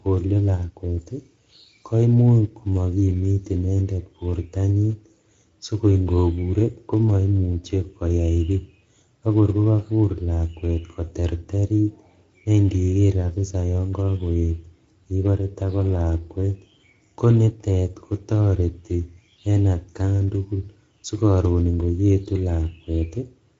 polio lakwet, ko imuch komakimit inendet bortanyin. Sikoi ngobure komaimuche koyai kiy agor ko kabur lakwet koterterit ne ndiger kapisa yon kakoet ibare tago lakwet. Konitet kotareti en atkan tugul sigorun ingoyetu lakwet